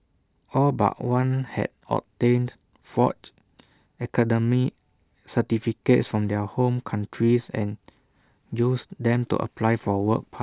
all but one had obtained forged academic certificates from their home countries and used them to apply for work